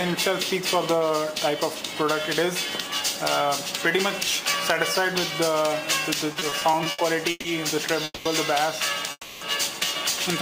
in itself speaks for the type of product it is uh, pretty much satisfied with the, the, the, sound quality the treble the bass in